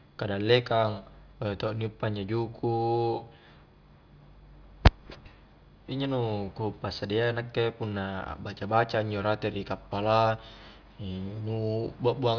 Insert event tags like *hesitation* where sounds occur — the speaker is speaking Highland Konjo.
kadallekang, lohe to' injo ni uppa njo juku' injo nu ku passadia iya nakke punna akbaca-baca a rate ri kappala *hesitation* nu bua'buangang